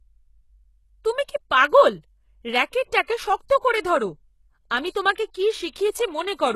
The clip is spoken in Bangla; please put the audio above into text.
তুমি কি পাগল! র‍্যাকেটটা শক্ত করে ধরো। আমি তোমাকে কি শিখিয়েছি মনে করো।